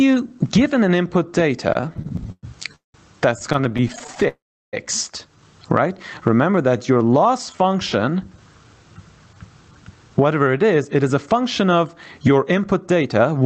you given an input data, that's going to be fixed, right? Remember that your loss function, whatever it is, it is a function of your input data,